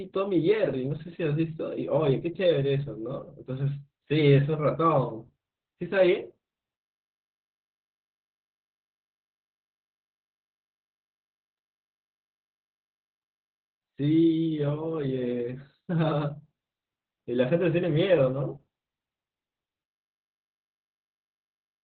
Tommy y Jerry, no sé si has visto, y oye, qué chévere eso, ¿no? Entonces, sí, es un ratón. ¿Sí está ahí? Sí, oye. Y la gente tiene miedo, ¿no?